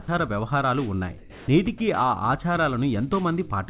ఆచార వ్యవహారాలు ఉన్నాయి నేటికి ఆ ఆచారాలను ఎంతోమంది